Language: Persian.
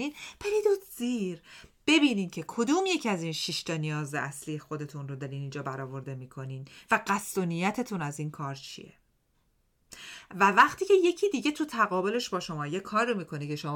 برید زیر ببینید که کدوم یکی از این شش تا نیاز اصلی خودتون رو دارین اینجا برآورده میکنین و قصد و نیتتون از این کار چیه و وقتی که یکی دیگه تو تقابلش با شما یه کار رو میکنه که شما